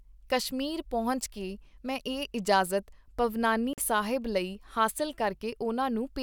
ਕਸ਼ਮੀਰ ਪਹੁੰਚ ਕੇ ਮੈਂ ਇਹ ਇਜਾਜ਼ਤ ਭਵਨਾਨੀ ਸਾਹਿਬ ਲਈ ਹਾਸਲ ਕਰਕੇ ਉਹਨਾਂ ਨੂੰ